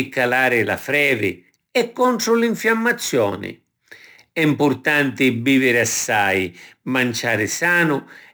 calari la frevi e contru li nfiammazioni. È mpurtanti biviri assai, manciari sanu